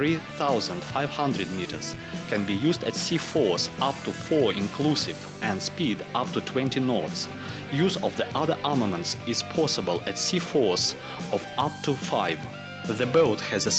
3,500 meters, can be used at sea force up to 4 inclusive and speed up to 20 knots. Use of the other armaments is possible at sea force of up to 5. The boat has a